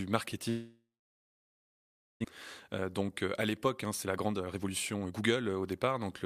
marketing Euh, donc euh, à l'époque, hein, c'est la grande révolution Google au départ, donc